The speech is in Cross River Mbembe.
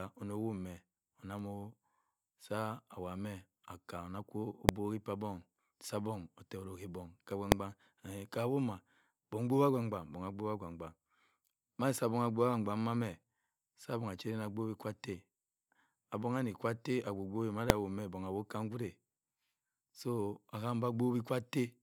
nowumeh mina-se-awa akka mina kwumo kwo-ke pabongha ke agban-agban ka-aa-woma bongha a bgbowu agban-agban bongha agbowo mase bongha ogbowa agban-agban sa bongh achi-dene ogbowi kwa atta. abongha kwu ke atta ogbowi bongha awo ke ekwire so akami agbowo kwa atta